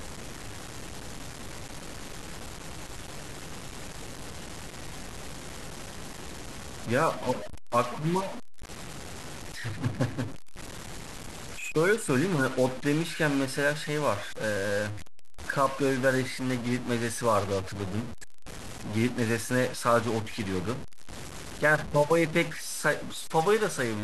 Ya o- aklıma şöyle söyleyeyim mi? ot demişken mesela şey var. E, kapya biber eşliğinde Girit mezesi vardı hatırladım. Girit mezesine sadece ot giriyordu. Yani favayı pek say- favayı da sayabiliriz.